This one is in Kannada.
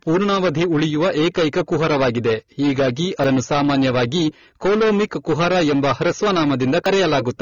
ಪೂರ್ಣಾವಧಿ ಉಳಿಯುವ ಏಕೈಕ ಕುಹರವಾಗಿದೆ, ಹೀಗಾಗಿ ಅದನ್ನು ಸಾಮಾನ್ಯವಾಗಿ ಕೋಲೋಮಿಕ್ ಕುಹರ ಎಂಬ ಹ್ರಸ್ವನಾಮದಿಂದ ಕರೆಯಲಾಗುತ್ತದೆ.